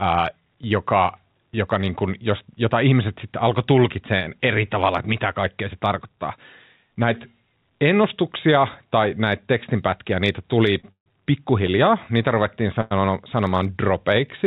joka, joka niin kuin, jos, jota ihmiset sitten alkoi tulkitseen eri tavalla, että mitä kaikkea se tarkoittaa. Näitä ennustuksia tai näitä tekstinpätkiä, niitä tuli pikkuhiljaa. Niitä ruvettiin sanoma, sanomaan dropeiksi.